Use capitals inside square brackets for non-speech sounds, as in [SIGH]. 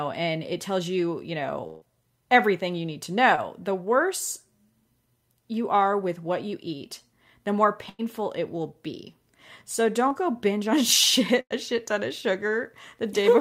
and it tells you, you know, everything you need to know. The worse you are with what you eat, the more painful it will be. So don't go binge on [LAUGHS] shit, a shit ton of sugar the day